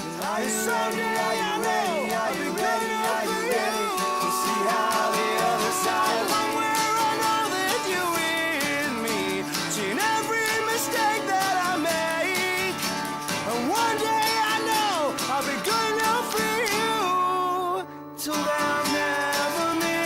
I someday I will.